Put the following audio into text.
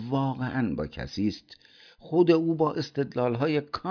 واقعا با کسی است خود او با های کاملا